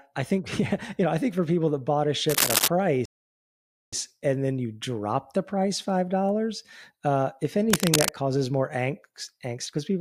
I, I, think yeah, you know, I think for people that bought a ship at a price and then you drop the price five dollars, uh, if anything, that causes more angst angst because people